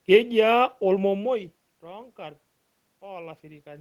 Kejia olmomoi too nkarn oo lafirikani